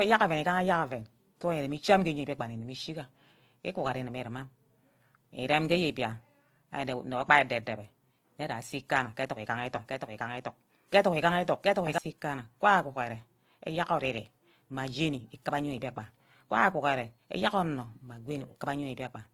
eyerk oven igaha eyerk oven sughuren ugube eshi amin ke bikpan ugumu ushiga iguhore ugumu urem amin, erem ke ye bian nrewor-gba ede-debe nne ja abe ikana ke educk egaha edug, ke edug egaha edug se ikanna won aguhurear eyerk ori-ri mma jeni ukuba eyoi mbiakpan, won aguhure eyerk onor mma gami ikiba eyoi mbiakpan,